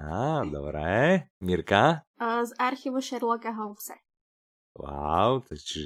Á, dobré. Mirka? z archívu Sherlocka Holmesa. Wow, tak čiže